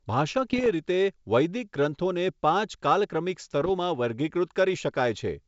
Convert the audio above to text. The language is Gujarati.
ભાષાકીય રીતે, વૈદિક ગ્રંથોને પાંચ કાલક્રમિક સ્તરોમાં વર્ગીકૃત કરી શકાય છે.